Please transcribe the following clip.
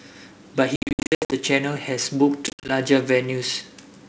but he wishes the channel has booked larger venues